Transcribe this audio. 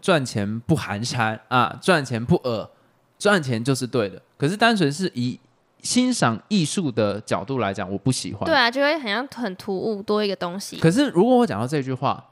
赚钱不寒碜啊，赚钱不恶赚钱就是对的。可是单纯是以欣赏艺术的角度来讲，我不喜欢。对啊，就会好像很突兀，多一个东西。可是如果我讲到这句话，